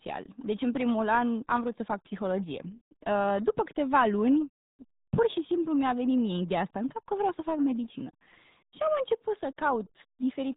Deci în primul an am vrut să fac psihologie. După câteva luni pur și simplu mi-a venit mie ideea asta în cap că vreau să fac medicină. Și am început să caut diferite